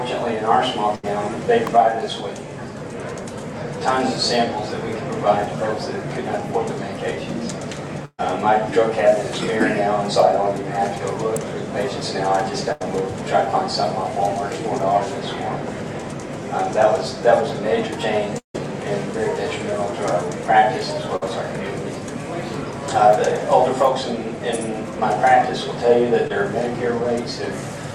unfortunately, in our small town, they provided us with tons of samples that we could provide to folks that could not afford the medications. Uh, my drug cabinet is bare now, and so I don't even have to go look for patients now. I just don't look, try to find something on Walmart or dollars this one. Um, that was that was a major change and very detrimental to our practice as well as our community. Uh, the older folks in, in my practice will tell you that their Medicare rates have